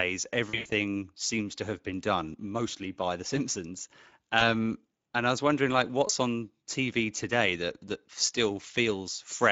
days, everything seems to have been done mostly by The Simpsons. Um, and I was wondering, like, what's on TV today that, that still feels fresh